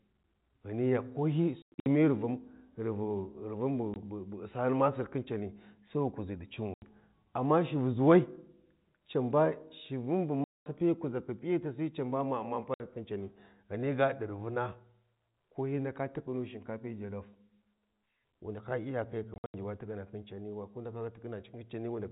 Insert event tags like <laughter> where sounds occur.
ghani ya kwi ko hyi rivin <hesitation> bu ussani masir khin cani, sai wu kuʒi ɗi cinwi amma shivi ʒuwai can ba shivin bu ma sapi kuʒa khi P’iyatasi can bama umma ampanin khin cani ghani ga ɗi rivina ko hyi ndaka tikkhinu shinkapi jalop wu ndaka iya khiyakhi man ji wa tikhina khin cani ghau wa kwa tikhina khin cani wu naka